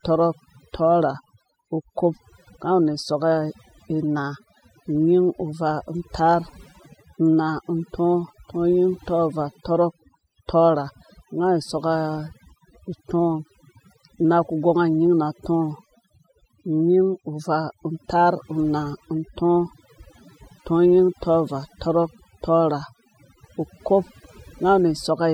tɔrɔk tɔrha kop nga awu nu isoka inaa unyin uvaa taar unaa untɔɔ tɔnyin tɔvaa tɔrɔk tɔrha nga awu soka itɔɔ unaku gonga nyin na atɔɔ unyin uvaa taar unaa untɔɔ tɔnyin tɔvaa tɔrɔk tɔrha kop nga awu nu soka